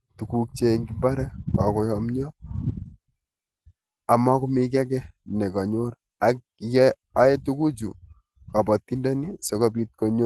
tugukchik eng mbar, kakoyomyo amakomi kiy ake nekanyor ak yoe tukuchu kabatindoni sikobit konyor